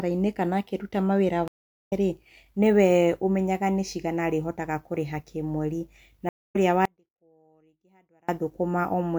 kana akĩruta mawĩra rĩ, nĩ we ũmenyaga nĩ cigana arĩ hotaga kũrĩha kĩmweri. ũrĩa arathũkũma o